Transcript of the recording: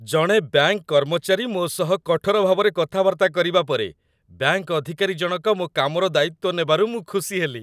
ଜଣେ ବ୍ୟାଙ୍କ କର୍ମଚାରୀ ମୋ ସହ କଠୋର ଭାବରେ କଥାବାର୍ତ୍ତା କରିବା ପରେ, ବ୍ୟାଙ୍କ ଅଧିକାରୀ ଜଣକ ମୋ କାମର ଦାୟିତ୍ୱ ନେବାରୁ ମୁଁ ଖୁସି ହେଲି।